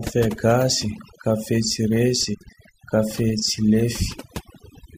Kafe gasy, kafe tsiresy, kafe tsy lefy.